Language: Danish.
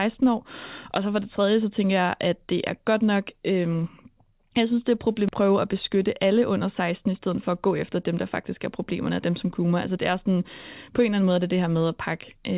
16 år. Og så for det tredje, så tænker jeg, at det er godt nok... Øh, jeg synes, det er problematisk prøve at beskytte alle under 16, i stedet for at gå efter dem, der faktisk er problemerne, og dem som groomer. Altså det er sådan, på en eller anden måde, det, det her med at pakke